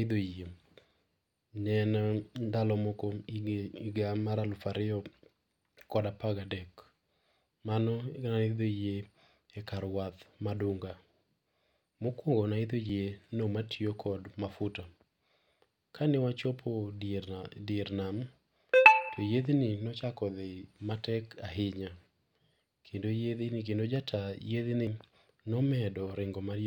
aidho yie ,ne en ndalo moko higa mar alufu ariyo kod apar gadek, mano kana idho yie e kar wath ma Dunga, mokuongo naidho yieno matiyo kod mafuta, kane wachopo dier nam, to yiethni nochako dhi matek ahinya kendo jataa yiedhni nomedore ringo mar